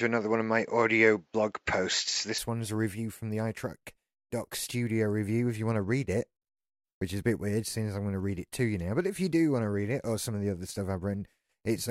another one of my audio blog posts. This one's a review from the iTrack Dock Studio review. If you want to read it, which is a bit weird, seeing as I'm going to read it to you now. But if you do want to read it or some of the other stuff I've written, it's